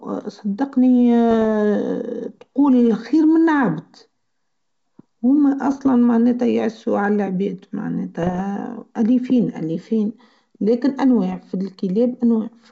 صدقني ااا تقول خير منه عبد و هما أصلا معناتا يعسو على العباد معناتا أليفين أليفين لاكن أنواع في الكلاب أنواع